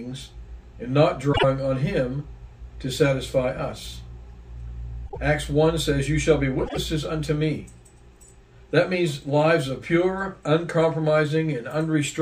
and not drawing on Him to satisfy us. Acts 1 says, You shall be witnesses unto me. That means lives of pure, uncompromising, and unrestrained